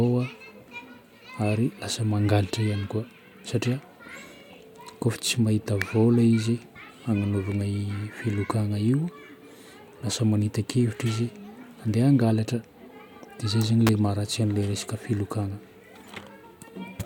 ary lasa mangalatra ihany koa. Satria kôfa tsy mahita vola izy agnanovana io filokagna io, lasa manita-kevitra izy handeha hangalatra. Dia zay zagny ilay maharatsy an'ilay resaka filokagna.